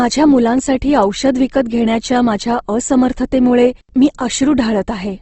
माझ्या मुलांसाठी औषध विकत घेण्याच्या माझ्या असमर्थतेमुळे मी अश्रू ढाळत आहे.